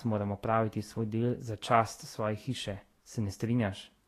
moram opraviti svoj del za čast svoje hiše, se ne strinjaš?